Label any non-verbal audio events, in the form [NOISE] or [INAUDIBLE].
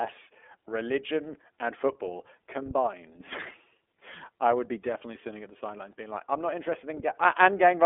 less religion and football combined. [LAUGHS] I would be definitely sitting at the sidelines being like, I'm not interested in ga- and gang